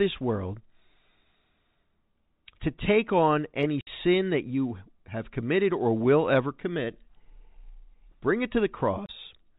this world to take on any sin that you have committed or will ever commit, bring it to the cross,